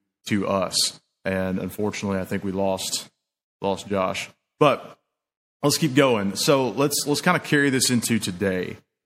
to us? And unfortunately, I think we lost lost Josh. But let's keep going. So let's let's kind of carry this into today.